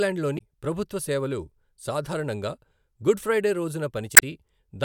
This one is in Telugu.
ఐర్లాండ్లోని ప్రభుత్వ సేవలు సాధారణంగా గుడ్ ఫ్రైడే రోజున పనిచేసి,